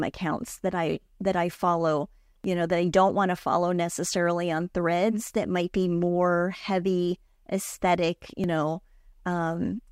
accounts that I that I follow, you know, that I don't want to follow necessarily on threads that might be more heavy aesthetic, you know. Um,